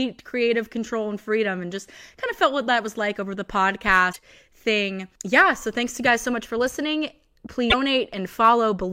creative control and freedom and just kind of felt what that was like over the podcast thing. Yeah, so thanks to you guys so much for listening please donate and follow